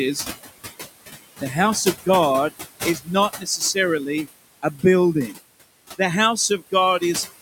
is the house of God is not necessarily a building, the house of God is